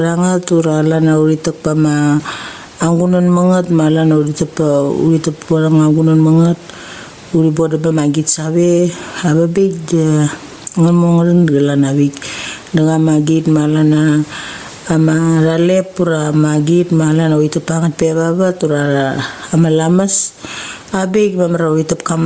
pecha get ura chlana uthi tek pachama gungngmet nget ma chlan a uthi tek pecha, pecha gungngmet nget. Uthi bondam bacha ma git save, aveng bik de ngmo ngthen de chalan a vik. De cham git ma chlan a mathalep ura ma git ma chlan a a ma thalep ura ma git ma chlan a uthi tek pecha nget pe va vet ura a a ama lamas, abik mamar a uthi tep kama